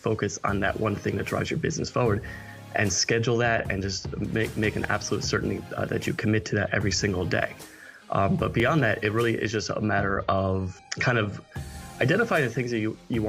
focus on that one thing that drives your business forward and schedule that and just make, make an absolute certainty uh, that you commit to that every single day um, but beyond that it really is just a matter of kind of identify the things that you, you